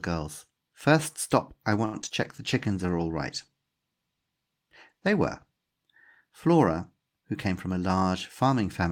girls. First stop, I want to check the chickens are all right. They were. Flora, who came from a large farming